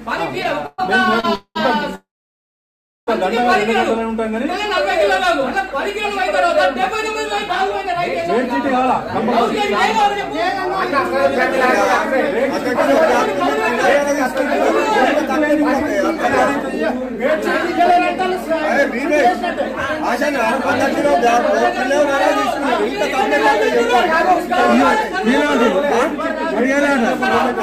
పది పది కిలోలు నలభై కిలోలు కాదు అట్లా పది కిలోలు అయితే డెబ్బై తొమ్మిది నాలుగు అయితే ఆశ ఒక కట్టండి